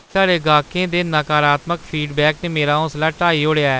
साढ़े गाह्कें दे नकारात्मक फीडबैक ने मेरा हौसला ढाई ओड़ेआ